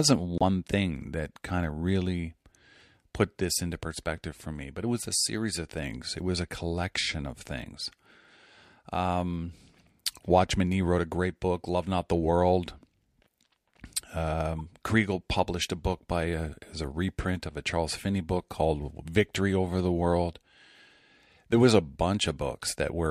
wasn't one thing that kind of really put this into perspective for me, but it was a series of things, it was a collection of things. Um, Watchman Nee wrote a great book, Love Not the World. Um, Kregel published a book by a, uh, as a reprint of a Charles Finney book called Victory Over the World. There was a bunch of books that